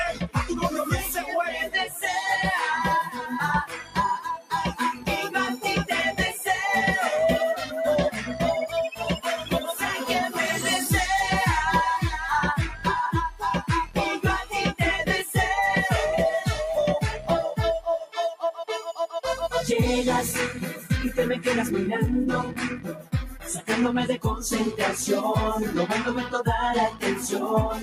y te me quedas mirando, sacándome de concentración, robándome toda la atención